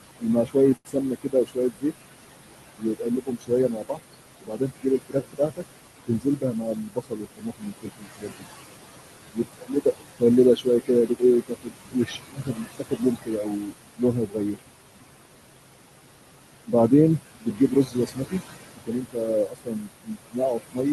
ومع شوية سمنة كده وشوية زيت وتقلبهم شوية مع بعض وبعدين تجيب الفراخ بتاعتك تنزل بها مع البصل والطماطم والفلفل والحاجات دي وتقلبها تقلبها شوية كده يا دوب ايه تاخد وش تاخد تاخد لون كده أو لونها يتغير بعدين بتجيب رز بسمتي تكون انت اصلا نقعه في ميه لمده